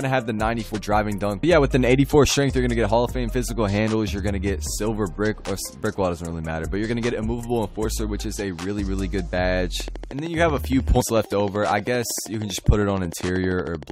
gonna have the 94 driving dunk. But yeah, with an 84 strength, you're gonna get Hall of Fame physical handles. You're gonna get silver brick or brick wall doesn't really matter, but you're gonna get immovable enforcer, which is a really, really good badge. And then you have a few points left over. I guess you can just put it on interior or